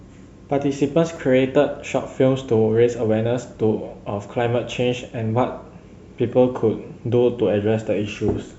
participants created short films to raise awareness do of climate change and what people could do to address the issues